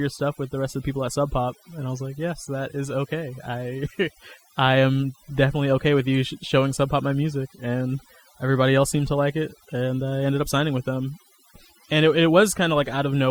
stuff with the rest of the people at Sub Pop." And I was like, "Yes, that is okay. I I am definitely okay with you sh- showing Sub Pop my music." And everybody else seemed to like it, and I ended up signing with them. And it it was kind of like out of